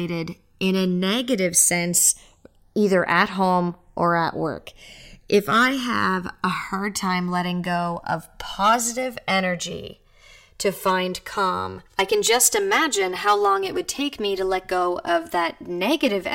in a negative sense, either at home or at work. If I have a hard time letting go of positive energy to find calm, I can just imagine how long it would take me to let go of that negative